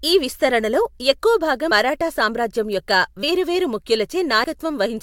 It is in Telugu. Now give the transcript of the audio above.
ఈ విస్తరణలో ఎక్కువ భాగం మరాఠా సామ్రాజ్యం యొక్క వేరు వేరు ముఖ్యులచే నాయకత్వం